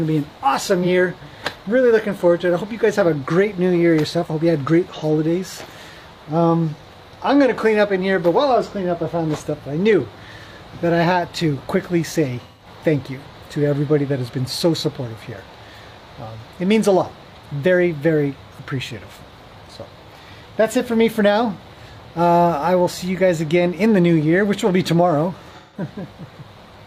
to be an awesome year. Really looking forward to it. I hope you guys have a great new year yourself. I hope you had great holidays. Um, I'm going to clean up in here, but while I was cleaning up, I found this stuff I knew that I had to quickly say thank you to everybody that has been so supportive here. Um, it means a lot. Very, very appreciative that's it for me for now. Uh, I will see you guys again in the new year, which will be tomorrow.